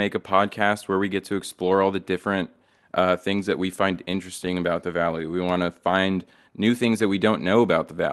make a podcast where we get to explore all the different uh, things that we find interesting about the valley. We want to find new things that we don't know about the